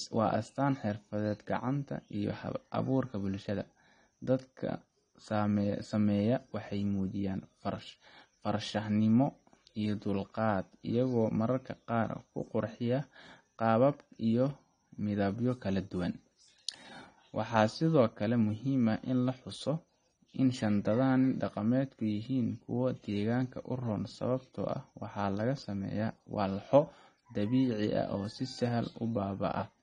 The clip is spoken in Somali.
astaanta xirfadda gacanta iyo hal-abuurka bulshada. Dadka sameeya waxay muujiyaan farshaxanimo iyo dulqaad, iyagoo mararka qaar ku qurxiya qaabab iyo midabbo kala duwan. Waxaa sidoo kale muhiim ah in la xuso in shandadaha dhaqameedku yihiin kuwo deegaanka u roon sababtoo ah waxa laga sameeyaa walxo dabiici ah oo si sahlan u baaba’a